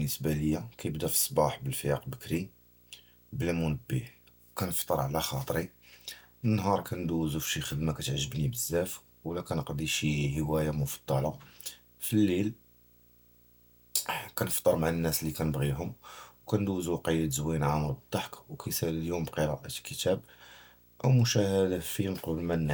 בִּנְסְבָּה לִיָּא קִיְבְדָא פִיּוּסְבַּاح בַּפְיַאק בְּקְרִי בְלָא מַנְבֶּה, קִנְפְטַר עַל חַאֻתְרִי, הַנַּהָאר קִנְדּוּזוּ פִשִי חֻ'דְמָה קִתְעַגְ'בְנִי בְזַאפ וְלָא קִנְקֻדִּי שִי חֻוִיָּה מֻפַדַּלָה, פַלְלֵיל, תְא אַה קִנְפְטַר מַעַ הַנַּאס לִי קִנְבְגִיהוּם וְקִנְדּוּזוּ, וְקִיְת זְווִין עַאמְר בַּדְדַחְק וְקִיְסָאלִי הַיּוּם בִּקְרִיאַת קִתָּאב, וְאוּ מוּשְחַדַה פִילְם קְבַל מַאן